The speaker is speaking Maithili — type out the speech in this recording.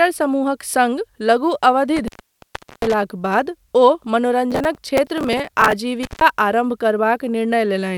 समूहक सङ्ग लघु अवधि कयलाक बाद ओ मनोरञ्जनक क्षेत्रमे आजीविका आरम्भ करबाक निर्णय लेलनि।